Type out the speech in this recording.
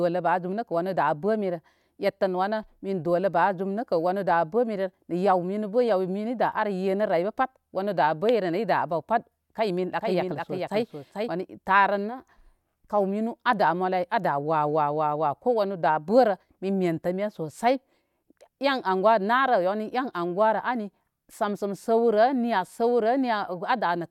dolə ba zum nəkə wanə da bəmirə. Ettən wənə mi dole ba zum nəkə yaw binu bə yaw mini ar yenərə ay bə pat wanə da bəirə nə ii da abə ay pat min dəkə yakəl sam tarən nə kaw minu a da mallu ay ada wa wa wa ko wanu da bərə mi mentə men sosai en anguwarə narən wani en anguwarə ani samsən səwrə niya səwrə ada nə